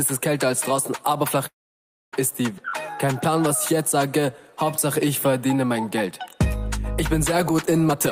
ist es kälter als draußen, aber flach ist die Kein Plan, was ich jetzt sage, Hauptsache ich verdiene mein Geld. Ich bin sehr gut in Mathe.